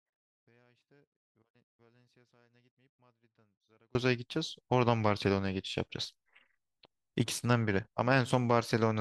Zaragoza'ya gideceğiz. Oradan Barcelona'ya geçiş yapacağız. İkisinden biri. Ama en son Barcelona'da